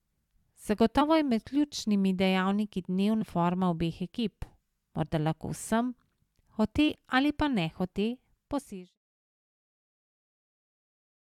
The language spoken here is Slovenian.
Zagotovo je med ključnimi dejavniki dnevna forma obeh ekip, morda lahko vsem, hote ali pa nehote, posežejo tudi sodniške odločitve.